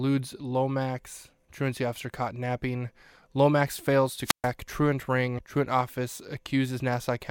eludes Lomax, truancy officer caught napping. Lomax fails to crack truant ring. Truant office accuses Nassau